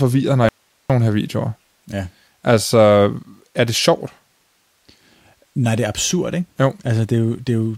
forvirret, når jeg nogle her videoer. Ja. Altså, er det sjovt? Nej, det er absurd, ikke? Jo. Altså, det er jo, det er jo